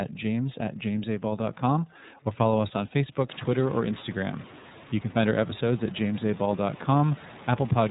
at james at jamesaball.com or follow us on Facebook, Twitter, or Instagram. You can find our episodes at jamesaball.com, Apple